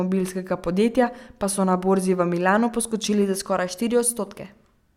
avtomobilskega podjetja pa so na borzi v Milanu poskočili za skoraj štiri odstotke.